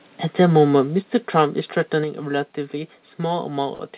at the moment Mister Trump is threatening a relatively small amount of